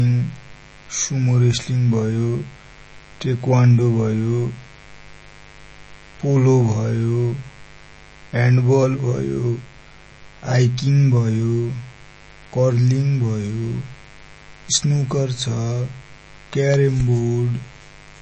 Sumo wrestling भयो, taekwondo भयो, polo भयो, ह्यान्डबल भयो, हाइकिङ्ग भयो, कलिंग भयो, स्नुकर छ, क्यारेम बोर्ड